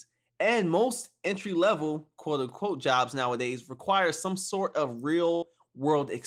And most entry level, quote unquote, jobs nowadays require some sort of real world